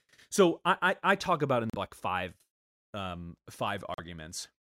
so I, I, I talk about in the book five um, five arguments.